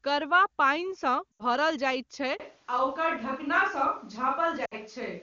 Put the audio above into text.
करवा पानिसँ भरल जाइत छै आ ओकर ढकनासँ झाँपल जाइत छै।